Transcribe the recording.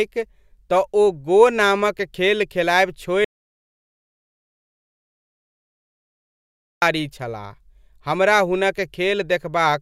तँ ओ "गो" नामक खेल खेलायब छोड़ि खेलाड़ी छलाह, हमरा हुनक खेल देखबाक